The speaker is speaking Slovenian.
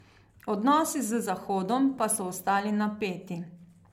Odnosi z Zahodom pa so ostali napeti.